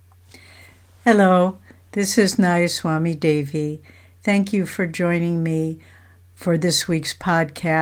Hello, this is Nayaswami Devi. Thank you for joining me for this week's podcast